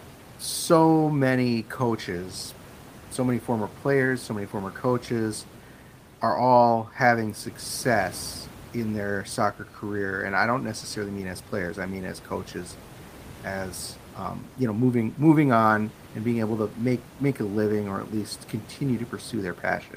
so many coaches so many former players so many former coaches are all having success in their soccer career and i don't necessarily mean as players i mean as coaches as um, you know moving moving on and being able to make make a living or at least continue to pursue their passion